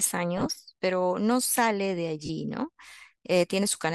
años, pero no sale de allí, ¿no? eh, tiene su canal